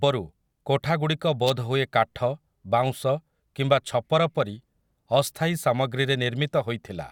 ପୂର୍ବରୁ, କୋଠାଗୁଡ଼ିକ ବୋଧହୁଏ କାଠ, ବାଉଁଶ କିମ୍ବା ଛପର ପରି ଅସ୍ଥାୟୀ ସାମଗ୍ରୀରେ ନିର୍ମିତ ହୋଇଥିଲା ।